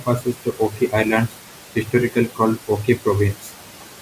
encompasses the Oki Islands, historically called Oki Province.